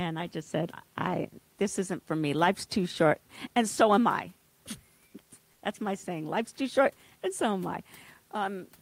and I just said, I this isn't for me. Life's too short and so am I. That's my saying. Life's too short, and so am I. Um,